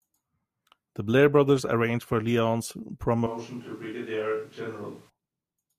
The Blair brothers arranged for Lyon's promotion to brigadier general.